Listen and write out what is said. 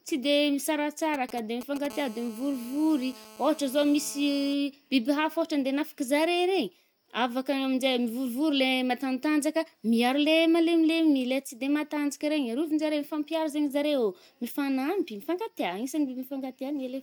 Tsy de misaratsaraka, de mifankatià, de mivoriviry ih. Ohatra zao misy biby hafa ôhatrany nde hanafiky zare re, avy akagny aminje mvorivory le matanjatanjaka miaro le malemilemy le tsy de matanjaka regny. Arovinjare-mifampiaro zaigny zareô. Mifagnampy, mifankatià. Isan’ny biby mifankatià ny éléphant.